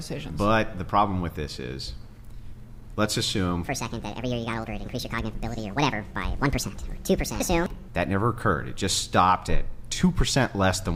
decisions. But the problem with this is let's assume for a second that every year you got older, it increased your cognitive ability or whatever by 1% or 2%. Assume that never occurred. It just stopped at 2% less than